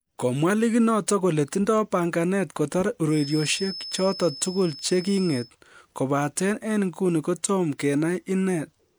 Komwa ligit noton kole tindo panganet kotar ureriosiek choton tugul che king'et kobaten en nguni kotomo kenai ine